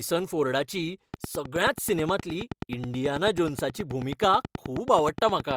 फोर्डाची सगळ्याच सिनेमांतली इंडियाना जोन्साची भुमिका खूब आवडटा म्हाका.